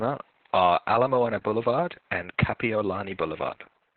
are Ala Moana Boulevard and Kapiolani Boulevard.